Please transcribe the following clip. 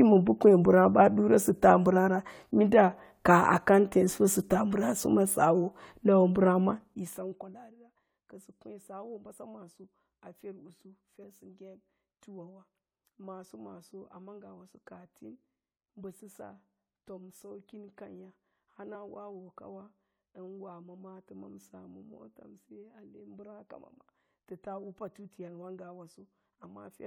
me bə kwéé mbəráá ba sa taa mbəráá ra kaaa a kán téés pəsə taa mbəráásəsa saa wo lawa mbəráásása yi sem kwalaarira kə sə kwéé ɓasa maaso, fer'usu, fer nəsə ngék tuwawa. Maaso-maaso amna ngawaso kaah tin bəsəsa tom saukin kááyá hana wawokawa ən wa ma maatəmsa ma motamse ale mbəráákama tə taa u patutiyawan ngawaso amma fer